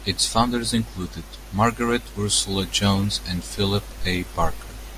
Its founders included Margaret Ursula Jones and Phillip A. Barker.